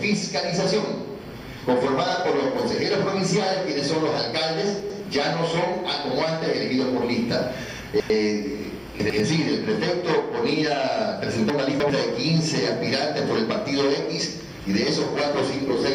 fiscalización, conformada por los consejeros provinciales, quienes son los alcaldes, ya no son como antes elegidos por lista. Eh, es decir, el prefecto ponía, presentaba una lista de 15 aspirantes por el partido X y de esos 4, 5, 6,